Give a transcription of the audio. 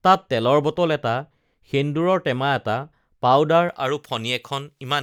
তাত তেলৰ বটল এটা সেন্দুৰৰ টেমা এটা পাউদাৰ আৰু ফণি এখন